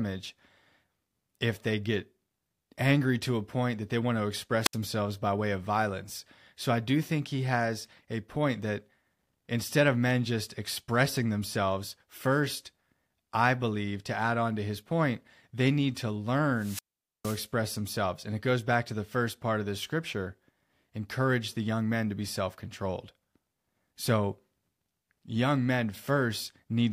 damage if they get angry to a point that they want to express themselves by way of violence. So I do think he has a point that instead of men just expressing themselves, first, I believe, to add on to his point, they need to learn express themselves. And it goes back to the first part of the scripture encourage the young men to be self controlled. So young men first need